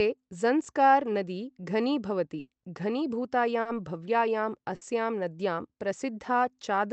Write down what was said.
ज़ंस्कार् नदी घनीभवति, घनीभूतायाम् भव्यायाम् अस्यां नद्यां प्रसिद्धा चादर्